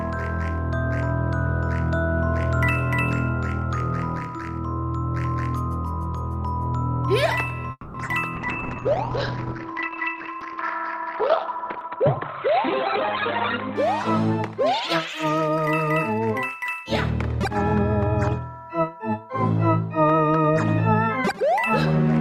Yeah.